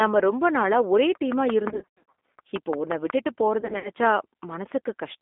நாம ரொம்ப நாளா ஒரே டீமா இருந்திருக்கோம், இப்ப உன்ன விட்டுட்டு போறத நினச்சா மனசுக்கு